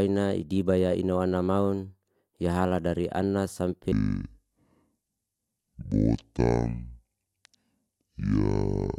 faina idiba ya ina wana maun ya hala dari anas sampe botam, ya